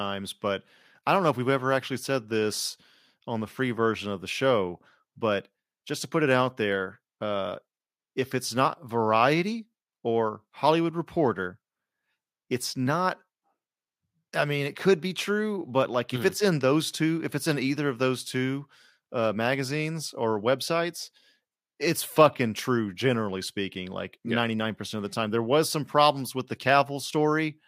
times, but I don't know if we've ever actually said this on the free version of the show. But just to put it out there, uh, if it's not Variety or Hollywood Reporter, it's not. I mean, it could be true, but like if mm. it's in those two, if it's in either of those two uh, magazines or websites, it's fucking true. Generally speaking, like ninety nine percent of the time, there was some problems with the Cavill story.